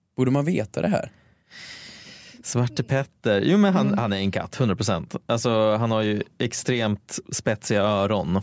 Borde man veta det här? Svarte Petter, jo men han, mm. han är en katt, 100%. Alltså han har ju extremt spetsiga öron.